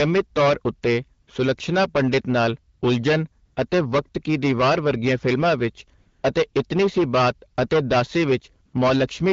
ਨਿਯਮਿਤ ਤੌਰ ਉੱਤੇ ਸੁਲਕਸ਼ਨਾ ਪੰਡਿਤ ਨਾਲ ਉਲਝਨ ਅਤੇ ਵਕਤ ਕੀ ਦੀਵਾਰ ਵਰਗੀਆਂ ਫਿਲਮਾਂ ਵਿੱਚ ਅਤੇ ਇਤਨੀ ਸੀ ਬਾਤ ਅਤੇ ਦਾਸੀ ਵਿੱਚ ਮੌਲਕਸ਼ਮੀ